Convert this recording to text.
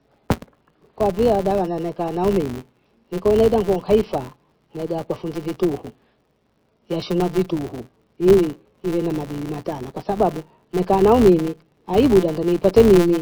kwa via dawa na nna kao mimi, nkaona dau nkaifa meda kwa fundi vituhu, yashona vituhu ili iwe na madili matana, kwa sababu mekaa nao mimi aibu ndo niipate mimi,